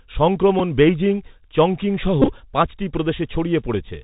সংক্রমণ Beijing, Chongqing সহ পাঁচটি প্রদেশে ছড়িয়ে পড়েছে